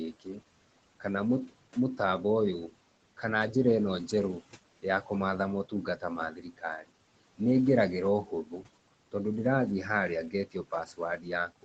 gĩkĩ, kana mũtambo ũyũ, kana njĩra ĩno njerũ ya kũmatha motungata ma thirikari, nĩngeragĩra ũhũthũ tondũ ndĩrathiĩ harĩa ngetio password yakwa